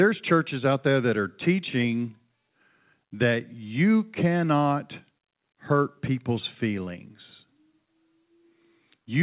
there's churches out there that are teaching that you cannot hurt people's feelings you